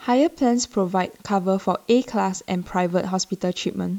higher plans provide cover for A class and private hospital treatment